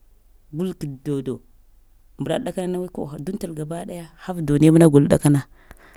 gul k-dodo mbɗaɗa kɗakanana ko dantal gaba daya haf done mna gul kɗakana